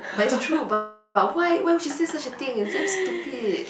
but it's true but why why she say such a thing it's damn stupid